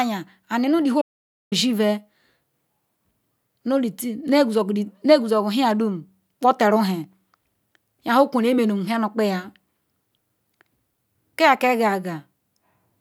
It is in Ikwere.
and nu the whole nnoshiavevno the thing neguzogwu neguzogwu nhia dum kpotaru nhe yahekunru emenu nhe nu kpeya kia ke gaga.